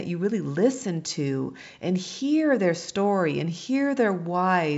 that you really listen to and hear their story and hear their whys